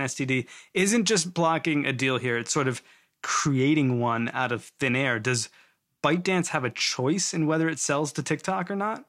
STD, isn't just blocking a deal here. It's sort of creating one out of thin air. Does ByteDance have a choice in whether it sells to TikTok or not?